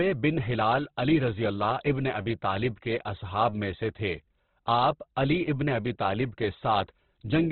بن Hilal Ali ibn Abi Talib کے اصحاب میں سے تھے آپ علی ابن ابی طالب کے ساتھ جنگٍ